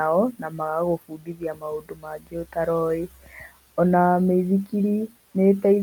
nao na magagũbundithia maũndũ mangĩ ũtaroĩ. Na mĩithikiri nĩ